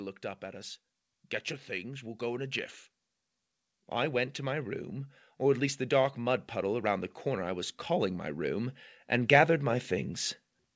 looked up at us. Get your things, we'll go in a jiff. I went to my room, or at least the dark mud puddle around the corner I was calling my room, and gathered my things.